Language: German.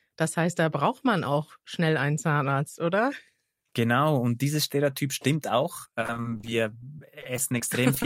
Das heißt, da braucht man auch schnell einen Zahnarzt, oder? Genau, und dieses Stereotyp stimmt auch. Ähm, wir essen extrem viel